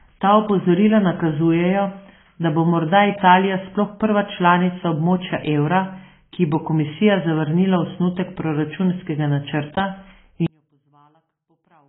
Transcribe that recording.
Ta opozorila nakazujejo, da bo morda Italija sploh prva članica območja evra, ki ji bo komisija zavrnila osnutek proračunskega načrta in jo pozvala k popravkom.